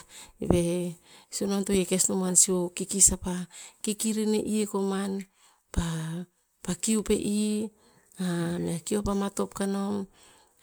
sunon to he kes no buan sih o kikis a pa kikir ine i koman pa- pa kiu pe i, kiu a pa matop kanom.